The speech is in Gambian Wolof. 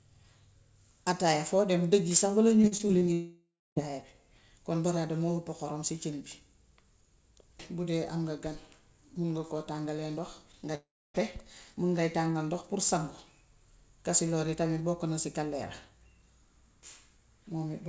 Attaaya foo dem, dëj yi sax baala ñuy suuli ñu attaaya bi. Kon baraada moo ëpp xorom si cin bi. Bu dee am nga gan, mun nga koo tàngale ndox, nga kafe, mun ngay tàngal ndox pour sangu. Kasiloor yi tam bokk na si kaleeraa. Moom it